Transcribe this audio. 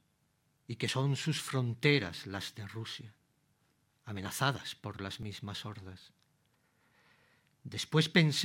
y que son sus fronteras las de Rusia, amenazadas por las mismas hordas. Después pensé